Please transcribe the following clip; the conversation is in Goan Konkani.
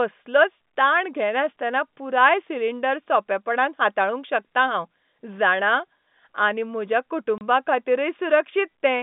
कसलोच ताण घेनासतना पुराय सिलिंडर सोंपेपणान हाताळूंक शकतां हांव, जाणा? आनी म्हज्या कुटुंबाखातीरय सुरक्षीत तें.